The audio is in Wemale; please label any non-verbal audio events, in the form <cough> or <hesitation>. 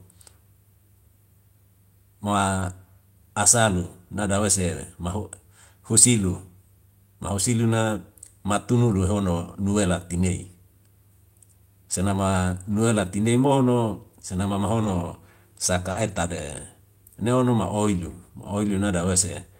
mo <hesitation> asalu nada ose mahu husilu,. mahu silu na matunu le hono nu ela tinei. Senama nu ela tinei mo no senama mahono saka eta de ni ono ma oilu, ma oilu na dawese